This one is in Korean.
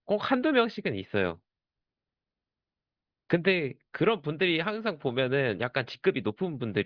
꼭 한두 명씩은 있어요. 근데 그런 분들이 항상 보면은 약간 직급이 높은